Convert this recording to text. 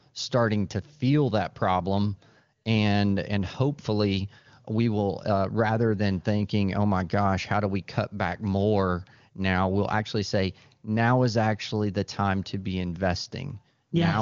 starting to feel that problem and and hopefully we will uh, rather than thinking oh my gosh how do we cut back more now we'll actually say now is actually the time to be investing yes. now